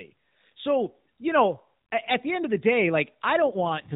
So you know, at the end of the day, like I don't want to